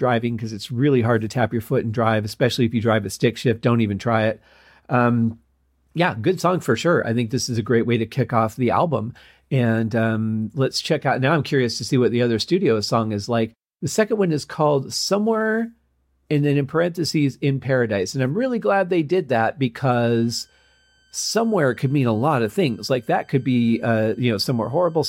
driving because it's really hard to tap your foot and drive especially if you drive a stick shift don't even try it um, yeah good song for sure i think this is a great way to kick off the album and um, let's check out now i'm curious to see what the other studio song is like the second one is called somewhere and then in parentheses in paradise and i'm really glad they did that because somewhere could mean a lot of things. Like that could be, uh, you know, somewhere horrible,